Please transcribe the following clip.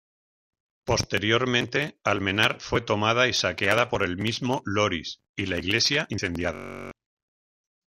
Posteriormente, Almenar fue tomada y saqueada por el mismo Loris, y la iglesia, incendiada.